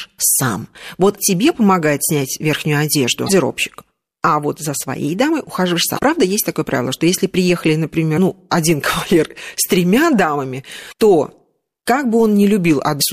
сам. Вот тебе помогает снять верхнюю одежду гардеробщик а вот за своей дамой ухаживаешь сам. Правда, есть такое правило, что если приехали, например, ну, один кавалер с тремя дамами, то как бы он не любил одну